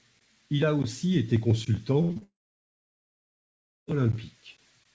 Il a aussi été consultant olympique.